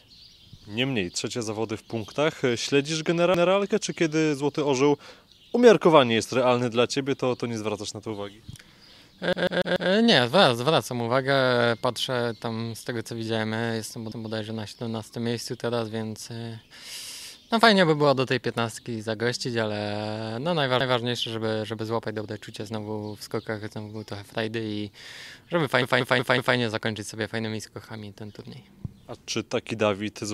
Niemniej, trzecie zawody w punktach. Śledzisz generalkę, czy kiedy Złoty Orzeł umiarkowanie jest realny dla Ciebie, to, to nie zwracasz na to uwagi? E, nie, zwracam uwagę, patrzę tam z tego co widziałem, e, jestem bodajże na 17 miejscu teraz, więc e, no fajnie by było do tej 15 zagościć, ale no najważniejsze, żeby, żeby złapać dobre czucie znowu w skokach, znowu trochę frajdy i żeby fajnie zakończyć sobie fajnymi skokami ten turniej. A czy taki Dawid